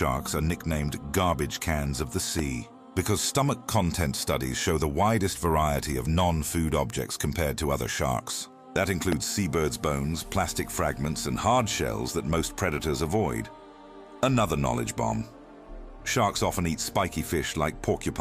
sharks are nicknamed garbage cans of the sea because stomach content studies show the widest variety of non-food objects compared to other sharks. That includes seabirds' bones, plastic fragments, and hard shells that most predators avoid. Another knowledge bomb. Sharks often eat spiky fish like porcupine